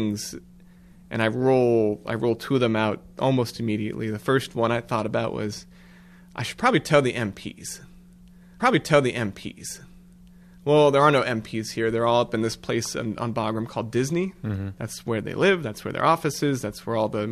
things and I roll I roll two of them out almost immediately. The first one I thought about was I should probably tell the MPs. Well, there are no MPs here. They're all up in this place on, on Bagram called Disney. Mm-hmm. That's where they live. That's where their office is. That's where all the